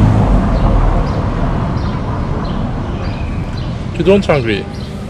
You don't agree?